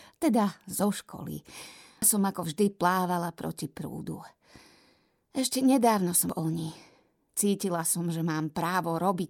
teda zo školy som ako vždy plávala proti prúdu. Ešte nedávno som ako oni. Cítila som, že mám právo robiť,